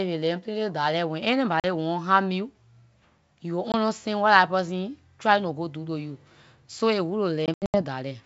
if you learn plenty dialect when anybody want harm you, you will understand what dah person trying to go do to you. So aay good to learn plenty dialect.